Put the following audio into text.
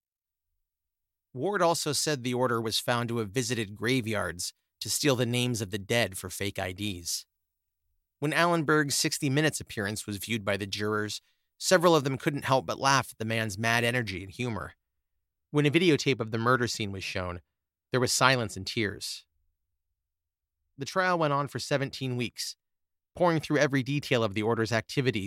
Ward also said the order was found to have visited graveyards to steal the names of the dead for fake IDs. When Alan Berg's 60 Minutes appearance was viewed by the jurors, several of them couldn't help but laugh at the man's mad energy and humor. When a videotape of the murder scene was shown, there was silence and tears. The trial went on for 17 weeks, pouring through every detail of the order's activities